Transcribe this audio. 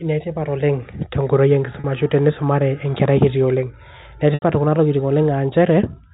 inetipat oleng te nkoitoi e nkisuma ashu tenisumare enkerai kiti oleng. Inetipat kuna tokiting oleng aa nchere,